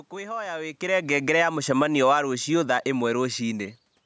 ngũkwĩhoya wĩkĩre ngengere ya mũcemanio wa rũciũ thaa ĩmwe rũci-inĩ